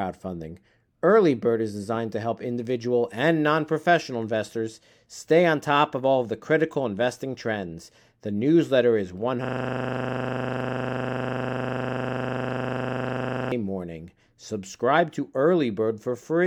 crowdfunding. Early Bird is designed to help individual and non professional investors stay on top of all of the critical investing trends. The newsletter is 100% morning. Subscribe to Early Bird for free